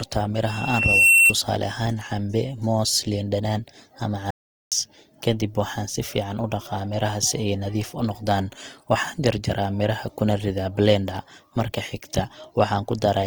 doortaa miraha aan rabo—tusaale ahaan, cambe, moos, liin dhanaan, ama Kadib waxaan si fiican u dhaqaa miraha si ay nadiif u noqdaan. Waxaan jarjaraa miraha kuna ridaa blender. Marka xigta, waxaan ku darayaa